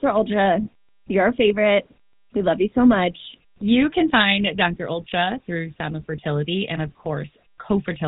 Olcha, you're our favorite. We love you so much. You can find Dr. Olcha through Sama Fertility and, of course, Co-Fertility,